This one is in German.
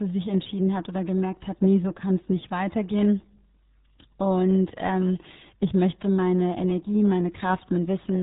sich entschieden hat oder gemerkt hat, nee, so kann es nicht weitergehen. Und ähm, ich möchte meine Energie, meine Kraft, mein Wissen,